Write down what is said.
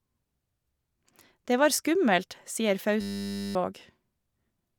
Det var skummelt, sier Fausa Aurvåg.